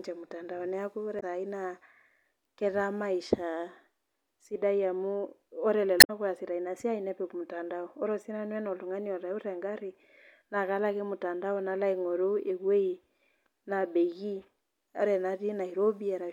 ormutandao neaku ore sai ketaa maisha sidai amu kre lolotunganak oasita inasiai nepik ormutandao ore sinanu ana oltungani nakalo aje ormutandao nalo aingoru ewoi nabeki ore anatii Nairobi ashu